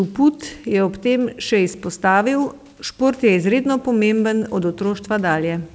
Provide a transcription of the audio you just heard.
Šuput je ob tem še izpostavil: "Šport je izredno pomemben od otroštva dalje.